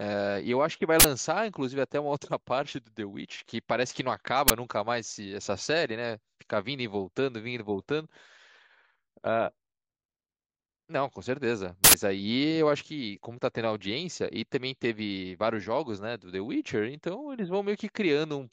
É, E eu acho que vai lançar, inclusive, até uma outra parte do The Witch, que parece que não acaba nunca mais esse- essa série, né? Fica vindo e voltando, vindo e voltando. Ah, não, com certeza. Mas aí eu acho que, como tá tendo audiência, e também teve vários jogos, né, do The Witcher, então eles vão meio que criando um